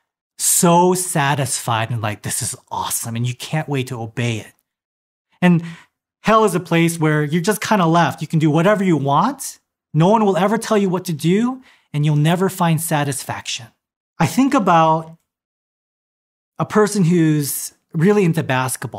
so satisfied and like, this is awesome. And you can't wait to obey it. And hell is a place where you're just kind of left. You can do whatever you want, no one will ever tell you what to do, and you'll never find satisfaction. I think about a person who's really into basketball